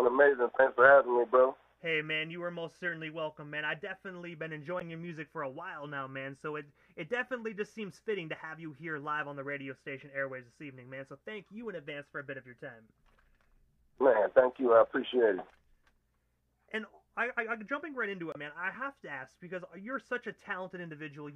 amazing. Thanks for having me, bro. Hey man, you are most certainly welcome, man. I definitely been enjoying your music for a while now, man. So it it definitely just seems fitting to have you here live on the radio station airways this evening, man. So thank you in advance for a bit of your time. Man, thank you. I appreciate it. And I, I, am jumping right into man. I have to ask because you're such a talented individual. You